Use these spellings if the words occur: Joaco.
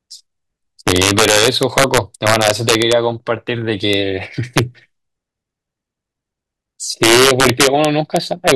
Sí, pero eso, Joaco. Bueno, eso te quería compartir de que sí, porque uno nunca sabe.